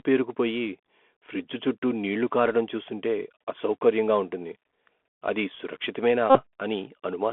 పేరుకుపోయి, fridge చుట్టూ నీళ్ళు కారడం చూస్తుంటే అసౌకర్యంగా ఉంటుంది, అది సురక్షితమేనా అని అనుమానం.